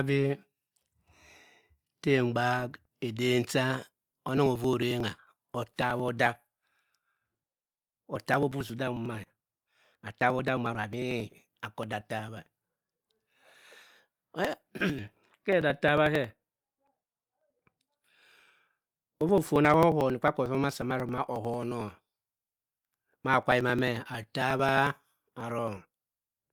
mabi teh mgbak eden cha anong avaa orengha otabhodaa. otabho busi dah nwoma e. Atabhodah nwoma avongha bi eh, nka odah ntabha e. che edah tabha khe, ofofona ose kwa aka osom asa ma ohono. Akwa yima atabhah arong.